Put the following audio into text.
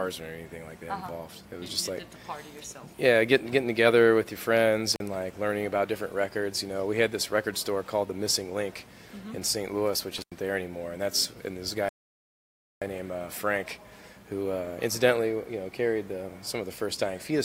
or anything like that uh-huh. involved. It was you just like party yourself. Yeah, getting getting together with your friends and like learning about different records. You know, we had this record store called the Missing Link mm-hmm. in St. Louis, which there anymore. And that's and this guy named uh, Frank, who uh, incidentally you know carried the, some of the first Dying Fetus